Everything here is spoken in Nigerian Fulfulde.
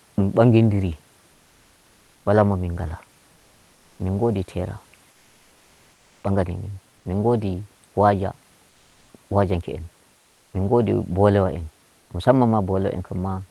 dum nbagidiri, wala mo min ngala. min godi tera nbagani min, min godi waja, wajan ke'en, min godi bolewa en, musamman ma bolewa en kan ma